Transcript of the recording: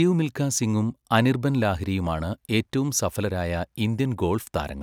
ജീവ് മിൽഖാ സിങ്ങും അനിർബൻ ലാഹിരിയും ആണ് ഏറ്റവും സഫലരായ ഇന്ത്യൻ ഗോൾഫ് താരങ്ങൾ.